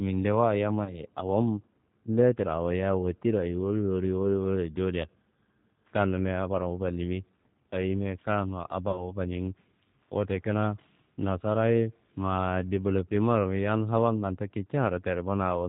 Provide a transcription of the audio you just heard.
mindewaye yammayi awom letir awoyia wotirrayi woli woli woliro cuwudia. Kannummeya habarngu fannimi ayimia saanumma a fawu fannimi. Wote kina, nasarayi ma developemaro yan hawan lantu kiciyaro telefonna